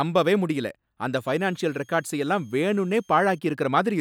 நம்பவே முடியல! அந்த ஃபைனான்ஷியல் ரெக்கார்ட்ஸை எல்லாம் வேணும்னே பாழாக்கியிருக்குற மாதிரி